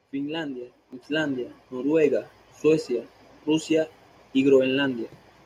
Finlandia, Islandia, Noruega, Suecia, Rusia y Groenlandia.